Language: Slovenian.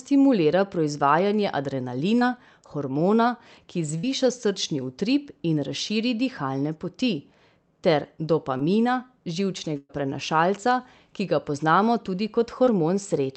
stimulira proizvajanje adrenalina, hormona, ki zviša srčni utrip in razširi dihalne poti, ter dopamina, živčnega prenašalca, ki ga poznamo tudi kot hormon sreče.